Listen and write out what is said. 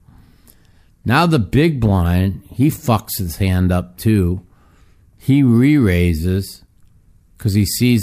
Now, the big blind, he fucks his hand up too. He re raises because he sees,